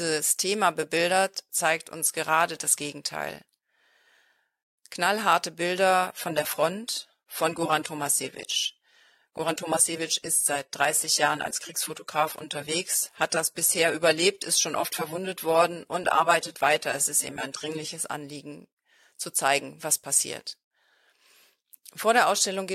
dieses Thema bebildert, zeigt uns gerade das Gegenteil. Knallharte Bilder von der Front von Goran Tomasevich. Goran Tomasewitsch ist seit 30 Jahren als Kriegsfotograf unterwegs, hat das bisher überlebt, ist schon oft verwundet worden und arbeitet weiter. Es ist ihm ein dringliches Anliegen zu zeigen, was passiert. Vor der Ausstellung